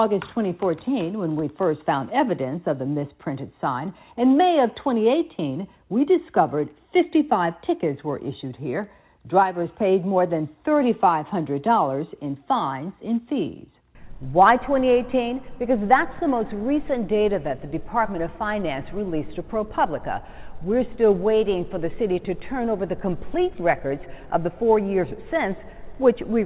August 2014, when we first found evidence of the misprinted sign, and May of 2018, we discovered 55 tickets were issued here. Drivers paid more than $3,500 in fines and fees. Why 2018? Because that's the most recent data that the Department of Finance released to ProPublica. We're still waiting for the city to turn over the complete records of the four years since, which we